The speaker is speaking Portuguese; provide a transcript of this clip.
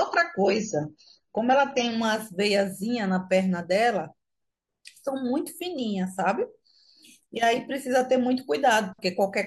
outra coisa. Como ela tem umas veiazinhas na perna dela, são muito fininhas, sabe? E aí precisa ter muito cuidado, porque qualquer